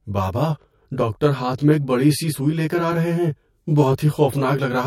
بابا، ڈاکٹر ہاتھ میں ایک بڑی سی سوئی لے کر آ رہے ہیں۔ بہت ہی خوفناک لگ رہا